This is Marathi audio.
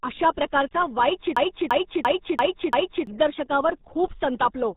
अशा प्रकारचा वाईट चित्रपट दिग्दर्शकावर खूप संतापलो.